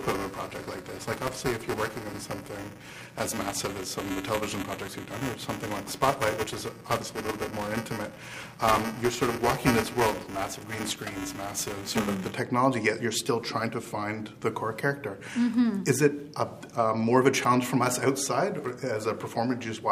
of a project like this. Like, obviously, if you're working on something as massive as some of the television projects you've done, or something like Spotlight, which is obviously a little bit more intimate, um, you're sort of walking this world, massive green screens, massive sort mm -hmm. of mm-hmm. the technology, yet you're still trying to find the core character. Mm -hmm. Is it a, more of a challenge from us outside, as a performer, just